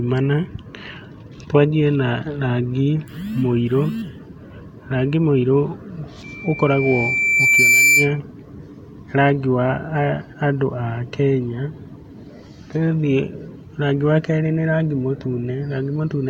mana. Twanjie na rangi mũirũ. Rangi mũirũ ũkoragwo ũkĩonania rangi wa andũ a Kenya. Tũgathiĩ, rangi wa kerĩ nĩ rangi mũtune, Rangi mũtune